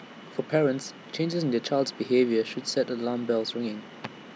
for parents changes in their child's behaviour should set the alarm bells ringing